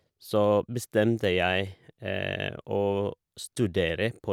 Så bestemte jeg å studere på